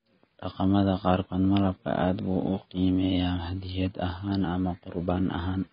Dhaqamada qaarkood, malabku aad buu u qiimeeyaa hadyad ahaan ama qurbaan ahaan.